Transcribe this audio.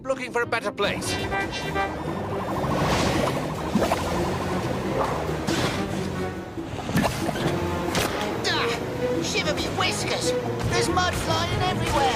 looking for a better place. Ah, shiver me whiskers! There's mud flying